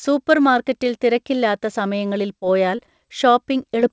സൂപ്പർമാർക്കറ്റിൽ തിരക്കില്ലാത്ത സമയങ്ങളിൽ പോയാൽ ഷോപ്പിംഗ്